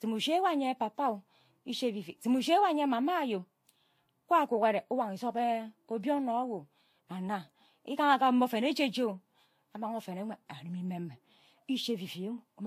sum ushi wogha anye papa ishi evivie sum ishi ewe anye mama ayo kwa akugore uwan isan obie nno ewe nana igaha agam mma oven oje je amang ove ewe animi meme ishi evivie enw